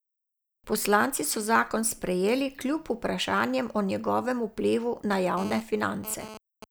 Poslanci so zakon sprejeli kljub vprašanjem o njegovem vplivu na javnem finance.